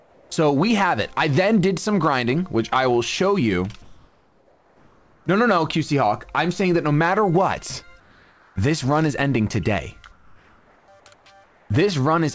So we have it. I then did some grinding, which I will show you. No, no, no, QC Hawk. I'm saying that no matter what, this run is ending today. This run is